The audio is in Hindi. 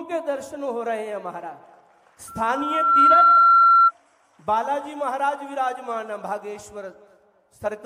के दर्शन हो रहे हैं महाराज स्थानीय तीर्थ बालाजी महाराज विराजमान है भागेश्वर सरकार